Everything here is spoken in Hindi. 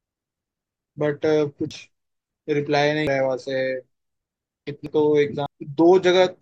बट कुछ रिप्लाई नहीं रहा है वहां से कितने तो एग्जाम दो जगह